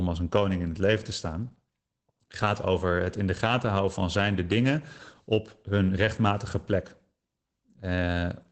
als een koning in het leven te staan? Gaat over het in de gaten houden van zijn de dingen op hun rechtmatige plek. Eh,